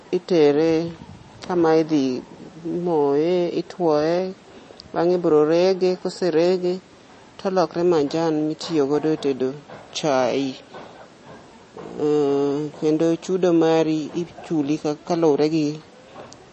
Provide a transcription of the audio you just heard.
itere kama idhi moye, itwoye. Bang'e ibiro rege, koserege to olokre majan mitiyo godo e tedo chai. Kendo chudo mari ichuli kalure gi